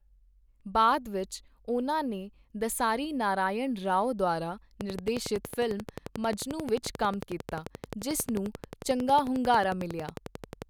ਬਾਅਦ ਵਿੱਚ, ਉਹਨਾਂ ਨੇ ਦਸਾਰੀ ਨਾਰਾਇਣ ਰਾਓ ਦੁਆਰਾ ਨਿਰਦੇਸ਼ਿਤ ਫ਼ਿਲਮ 'ਮਜਨੂੰ' ਵਿੱਚ ਕੰਮ ਕੀਤਾ, ਜਿਸ ਨੂੰ ਚੰਗਾ ਹੁੰਗਾਰਾ ਮਿਲਿਆ।